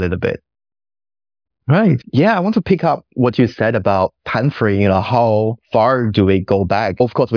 little bit. Right. Yeah. I want to pick up what you said about time frame. You know, how far do we go back? Of course, we